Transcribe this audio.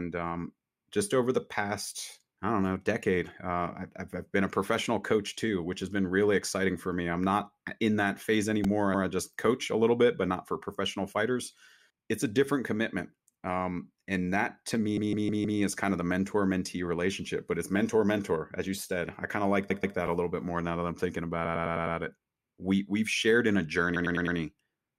um, just over the past I don't know, decade. Uh, I've, I've, been a professional coach too, which has been really exciting for me. I'm not in that phase anymore. I just coach a little bit, but not for professional fighters. It's a different commitment. Um, and that to me is kind of the mentor mentee relationship, but it's mentor mentor, as you said. I kind of like that a little bit more now that I'm thinking about it. We we've shared in a journey